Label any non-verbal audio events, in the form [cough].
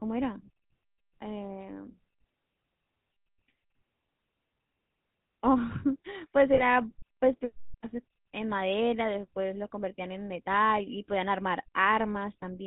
¿Cómo era? Eh, Oh, [laughs] pues era pues hace- en madera, después lo convertían en metal y podían armar armas